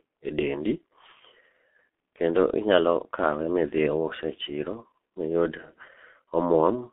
e dendi. Kendo inyalo kawe midhi iuse e chiro miyud omuom